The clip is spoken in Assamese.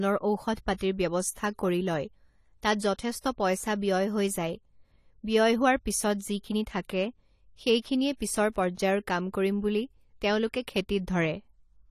ঔষধ পাতিৰ ব্যৱস্থা কৰি লয় তাত যথেষ্ট পইচা ব্যয় হৈ যায় ব্যয় হোৱাৰ পিছত যিখিনি থাকে সেইখিনিয়ে পিছৰ পৰ্যায়্যৰ কাম কৰিম বুলি তেওঁলোকে খেতিত ধৰে